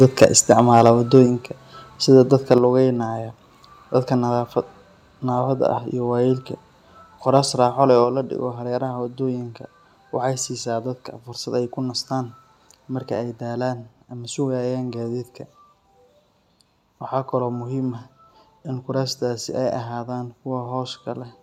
dadka isticmaala wadooyinka sida dadka lugaynaya, dadka naafada ah iyo waayeelka. Kuraas raaxo leh oo la dhigo hareeraha wadooyinka waxay siisaa dadka fursad ay ku nastaan marka ay daalaan ama sugayaan gaadiidka. Waxaa kaloo muhiim ah in kuraastaasi ay ahaadaan kuwo hooska leh,